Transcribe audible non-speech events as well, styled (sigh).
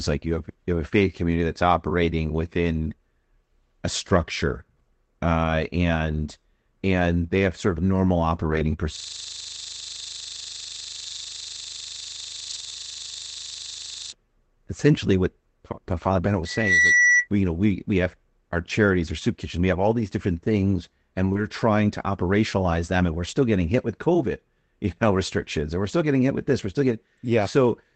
like you have, you have a faith community that's operating within a structure uh, and and they have sort of normal operating procedures, essentially what Father Bennett was saying is like, we, you know, we, we have our charities or soup kitchens, we have all these different things and we're trying to operationalize them and we're still getting hit with COVID, (laughs) you know, restrictions and we're still getting hit with this. We're still getting, yeah. So,